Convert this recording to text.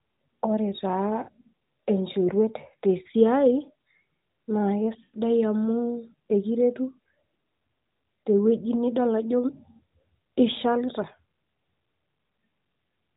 ore taa enchoruet te siai, naa kesidai amuu ekiretu te wueji nidol ajo eishalita.